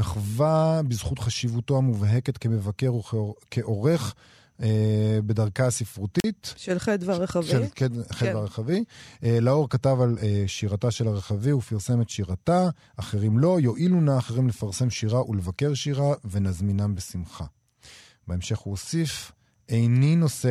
מחווה בזכות חשיבותו המובהקת כמבקר וכעורך. אה, בדרכה הספרותית. של חדווה רחבי. של חדווה כן. רחבי. אה, לאור כתב על אה, שירתה של הרחבי, הוא פרסם את שירתה, אחרים לא, יואילו נא אחרים לפרסם שירה ולבקר שירה, ונזמינם בשמחה. בהמשך הוא הוסיף, איני נושא